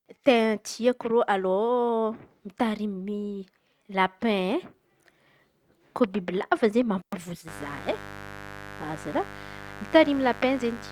Tena tiako ro alô mitariny lapin e, kô bibilava zey mampifiny za e. Azalahy mitariny lapin zey